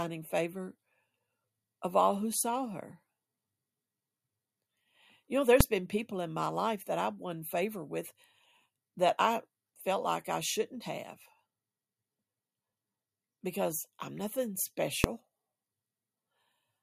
finding favor of all who saw her. You know, there's been people in my life that I've won favor with that I felt like I shouldn't have because I'm nothing special.